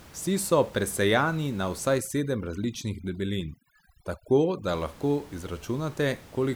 Vsi so presejani na vsaj sedem različnih debelin, tako da lahko izračunate,